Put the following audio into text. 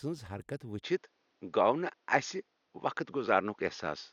سٕنز حرکتہٕ وچھتھ گوو نہٕ اسہ وقت گُزارنُک احساس۔